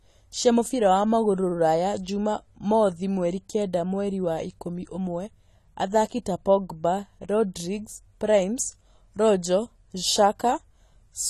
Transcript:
cia mũbira wa magũrũ Rũraya juma mothi mweri kenda mweri wa ikũmi ũmwe athaki ta Pogba, Rodriguez, Primes, Rojo, Xhaka,